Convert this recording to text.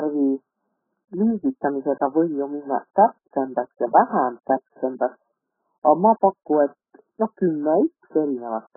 liigitamisõga või ju minnäq täpsämbäs ja vähämbtäpsämbäs, a ma paku, et no kümme iks erinevat